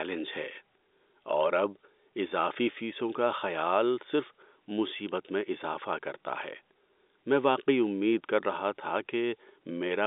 Challenge ہے، اور اب اضافی فیسوں کا خیال صرف مصیبت میں اضافہ کرتا ہے۔ میں واقعی امید کر رہا تھا کہ میرا